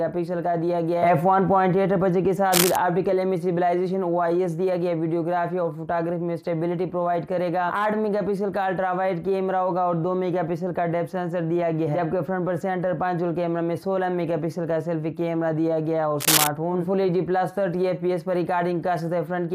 megapixel का दिया गया है F one point eight aperture के साथ विद आर्टिकल एम सिविलाइजेशन ओ दिया गया वीडियोग्राफी और फोटोग्राफी में स्टेबिलिटी प्रोवाइड करेगा आठ पिक्सल का अल्ट्रा वाइट कैमरा होगा और दो पिक्सल का डेप सेंसर दिया गया है जबकि फ्रंट पर सेंटर पांच कैमरा में सोलह पिक्सल का सेल्फी कैमरा दिया गया और smartphone full H D plus thirty F P S पर रिकॉर्डिंग कर सकते हैं फ्रंट